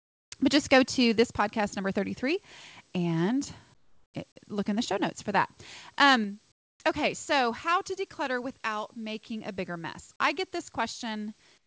but just go to this podcast number 33 and it, look in the show notes for that um, okay so how to declutter without making a bigger mess i get this question